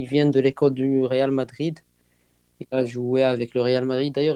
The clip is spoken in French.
vient de l'école du Real Madrid. Il a joué avec le Real Madrid. D'ailleurs,